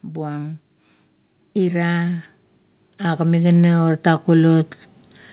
buang. Irie aga migana o tatak kulot